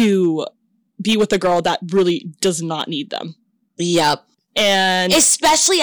to be with a girl that really does not need them. Yep. And especially